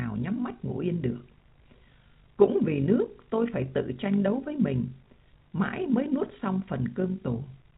nào nhắm mắt ngủ yên được. Cũng vì nước tôi phải tự tranh đấu với mình, mãi mới nuốt xong phần cơm tù.